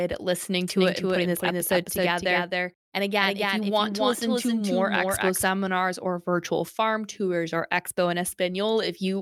listening to it and putting this episode together. And again, if you want to listen to more expo seminars or virtual farm tours or expo in español if you